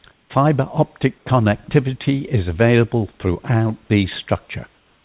Fiber optic connectivity is available throughout the structure.